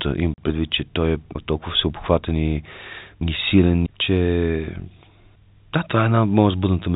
Им предвид, че той е толкова всеобхватен и, и силен, че... Да, това е една моя сбъдната